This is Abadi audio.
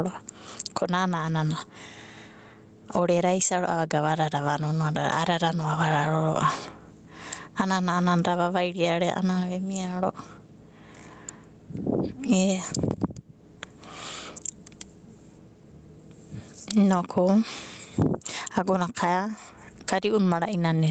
ro'ava. Ko nana a'ana oreda aisa ro'ava gavadada a'ada ava nonoada roava, avararo ro'ava. A'anana da vavairearea a'ana vemia ro'a vanai vanai. Ea inoku agona ka kadi'una mara'inana